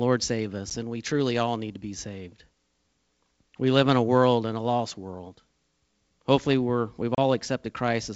Lord, save us. And we truly all need to be saved. We live in a world, in a lost world. Hopefully, we're, we've all accepted Christ as